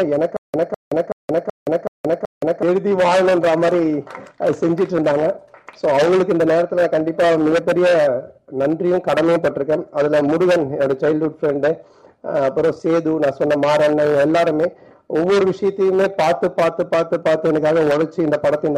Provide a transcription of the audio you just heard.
எனக்காகவே எழுதி வாழணுன்ற மாதிரி செஞ்சிட்டு இருந்தாங்க ஸோ அவங்களுக்கு இந்த நேரத்தில் கண்டிப்பாக மிகப்பெரிய நன்றியும் கடமையும் பட்டிருக்கேன் அதில் முருகன் என்னோட சைல்ட்ஹுட் ஃப்ரெண்டு அப்புறம் சேது நான் சொன்ன மாறன் எல்லாருமே ஒவ்வொரு விஷயத்தையுமே பார்த்து பார்த்து பார்த்து பார்த்து எனக்காக உழைச்சி இந்த படத்தை இந்த